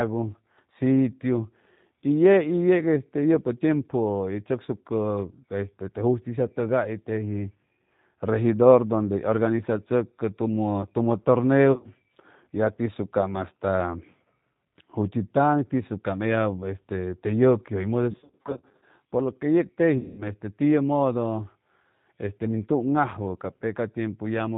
sillu y leyi ece jopo tiempü tsuescupa este te justicia tugay is teji rejdor dogde orgasisatsucpa lumo torget ya tisucam asla juchitor por lo que yec teji tuguyü by modelshuc por lo que yec peju tiempo jamo